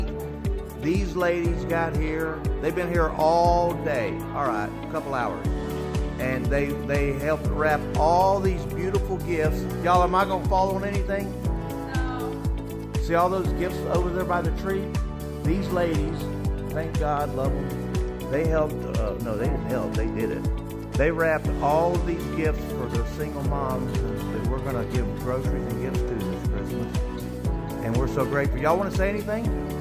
18th. These ladies got here. They've been here all day. All right, a couple hours. And they they helped wrap all these beautiful gifts. Y'all, am I gonna fall on anything? No. See all those gifts over there by the tree? These ladies, thank God, love them. They helped, uh, no, they didn't help, they did it. They wrapped all of these gifts for the single moms that we're going to give groceries and gifts to this Christmas. And we're so grateful. Y'all want to say anything?